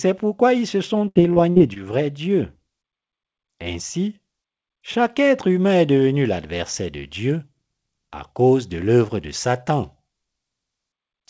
c'est pourquoi ils se sont éloignés du vrai Dieu. Ainsi, chaque être humain est devenu l'adversaire de Dieu à cause de l'œuvre de Satan. Cela